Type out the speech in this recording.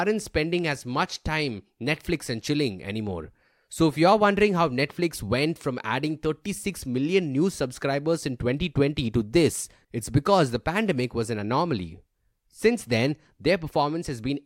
aren't spending as much time Netflix and chilling anymore. So, if you're wondering how Netflix went from adding 36 million new subscribers in 2020 to this, it's because the pandemic was an anomaly. Since then, their performance has been